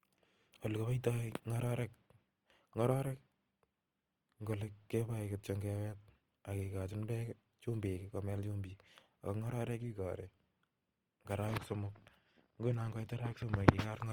Olekipaitai ngororek, ngororek kikari Eng arawek. somok ngekor